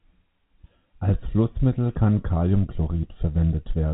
Als Flussmittel kann Kaliumchlorid verwendet werden.